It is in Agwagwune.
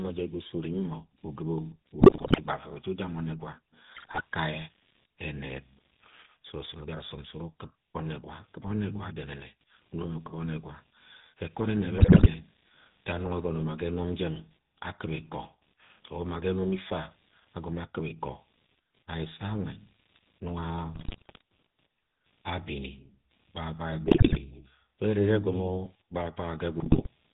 mọ jẹ ga uso urimi mọ ugɨbo̠ ugono igavɨt uju uda mọ o̠nẹgwa akai ẹnẹb so, sẹ o̠so̠ni ẹjara o̠som sẹ uru kɨb ọnegwa, kɨb ọnẹgwo dẹmẹnẹ onuwom ukɨb ọnegwa, ẹkọri ni ẹbẹbẹnẹ da nọngọ ẹgọnọ ma ga ẹnọm jang akɨb ikọ or ma ga ẹnọm ifa agọmọ akɨb ikọ ma ẹsẹ anub nungọ a-abene gbahagbaha ẹgbẹ ere, ere. bẹ ere ẹrẹ ẹgọnọ gbehagbaha ga egwu gwa